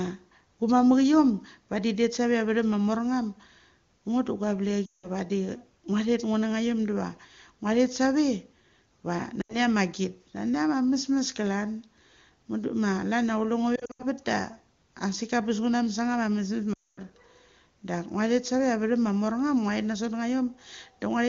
gu mamek cham vadi idet save vethe ma mornam ngo da gavelek vadi ngo thet ngnachom diva ngo thet save ve cha magit nani cha ma masmas klan. Mudu ma chlan cha ahole ngo ve vave da a sik a bes ngna mes a cha mesmes mamar da ngia thet save cha vethem ma mornam ngo cha thet nasot ngathom. Da nga